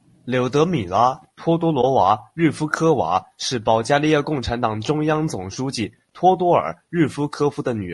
柳德米拉·托多罗娃·日夫科娃是保加利亚共产党中央总书记托多尔·日夫科夫的女